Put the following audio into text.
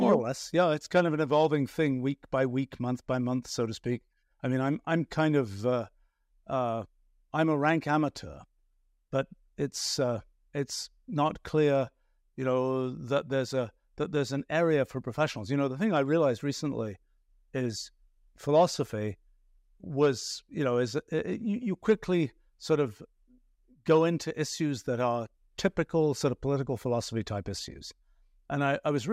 More or less, yeah. It's kind of an evolving thing, week by week, month by month, so to speak. I mean, I'm I'm kind of uh, uh, I'm a rank amateur, but it's uh, it's not clear, you know, that there's a that there's an area for professionals. You know, the thing I realized recently is philosophy was, you know, is it, uh, you, you quickly sort of go into issues that are typical sort of political philosophy type issues. And I, I was